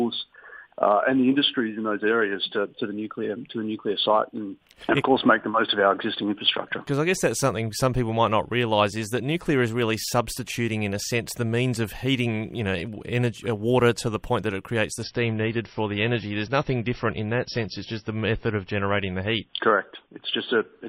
uh, and the industries in those areas to, to the nuclear to the nuclear site, and, and of course make the most of our existing infrastructure. Because I guess that's something some people might not realise is that nuclear is really substituting, in a sense, the means of heating, you know, energy, uh, water to the point that it creates the steam needed for the energy. There's nothing different in that sense. It's just the method of generating the heat. Correct. It's just a